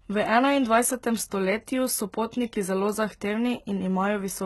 V enaindvajsetem stoletju so potniki zelo zahtevni in imajo visoka